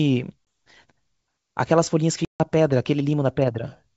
aquelas folhinhas que pedra, aquele limo na pedra.